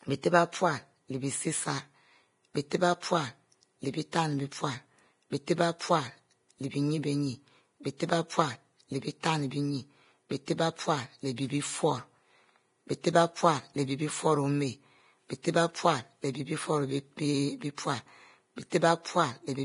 Bic tebic pule leh ema bie tebie pule leh pule bic tebie pule leh bie biesarri bie tebie pule leh bie binne bie tebie pule leh bie biechin bie tebic pule leh bie sariri bie tebie pule leh bie tannpule bie tebie pule leh bie binne bie tebie pule leh